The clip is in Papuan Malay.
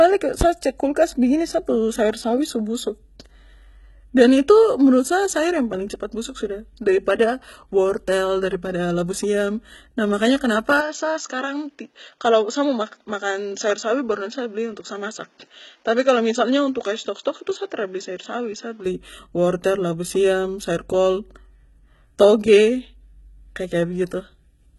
sa cek kulkas begini sa pu sayur sawi su busuk dan itu menurut sa sayur yang paling cepat busuk sudah daripada wortel daripada labu siam nah makanya kenapa sa sekarang ti kalo sa mo makan sayur sawi baru nanti sa beli untuk sa masak tapi kalo misalnya untuk stok stok itu sa tra beli sayur sawi sa beli wortel labu siam, sayur kol, tauge kaya kaya begitu